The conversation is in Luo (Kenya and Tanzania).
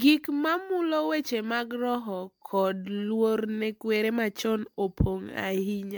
Gik ma mulo weche mag roho kod luor ne kwere machon opong’ ahinya.